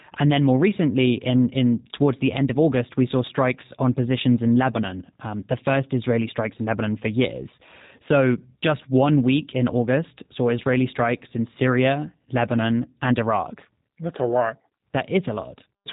And then more recently, in in towards the end of August, we saw strikes on positions in Lebanon, um, the first Israeli strikes in Lebanon for years. So just one week in August saw Israeli strikes in Syria, Lebanon, and Iraq. That's a lot. That is a lot. It's